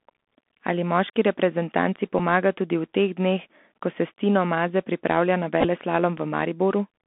Ali moški reprezentanci pomaga tudi v teh dneh, ko se s Tino Maze pripravlja na veleslalom v Mariboru?